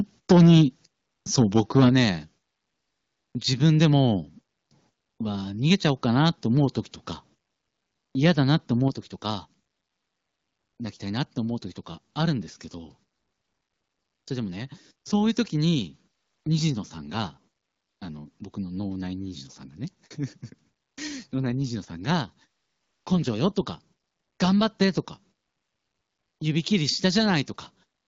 当にそう僕はね自分でもは逃げちゃおうかなと思う時とか嫌だなって思う時とか泣きたいなって思う時とかあるんですけどそれでもねそういう時に虹野さんがあの僕の脳内虹野さんがね 脳内虹野さんが根性よとか、頑張ってとか、指切りしたじゃないとか、